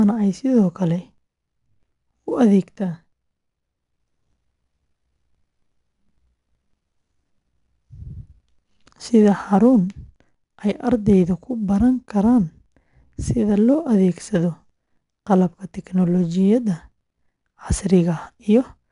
ay sidoo kale u adeegtaa sida xarun ay ardaydu ku baran karaan sida loo adeegsado qalabka tignoolajiyada casriga ah iyo